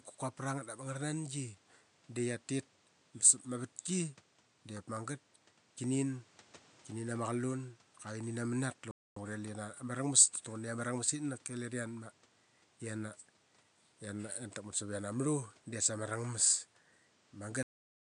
quap prangat dap ama ngarlnangi de qiatit ba savam a vatki dep magat da ai nin ki nin ama qulan, qua qi nin ama nat lungura i ra taqan i ama rangmasitnak. I lira qian takmat savqiana marlu de sama rangmas itak magat